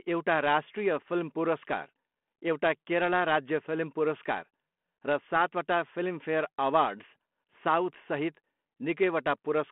एउटा राष्ट्रिय फिल्म पुरस्कार, एउटा केरला राज्य फिल्म पुरस्कार र सातवटा फिल्मफेयर अवार्ड्स साउथसहित निकैवटा पुरस्कार